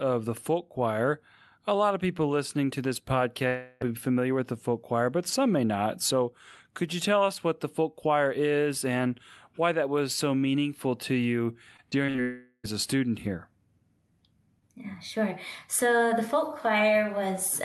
of the folk choir. A lot of people listening to this podcast be familiar with the folk choir, but some may not. So, could you tell us what the folk choir is and why that was so meaningful to you during your as a student here? Yeah, sure. So, the folk choir was